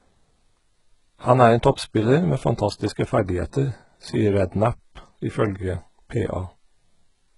Han er en toppspiller med fantastiske ferdigheter, sier Redknapp, ifølge PA.